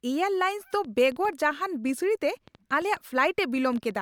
air lines ᱫᱚ ᱵᱮᱜᱚᱨ ᱡᱟᱦᱟᱱ ᱵᱤᱥᱲᱤ ᱛᱮ ᱟᱞᱮᱭᱟᱜ ᱯᱷᱞᱟᱭᱤᱴ ᱮ ᱵᱤᱞᱚᱢ ᱠᱮᱫᱟ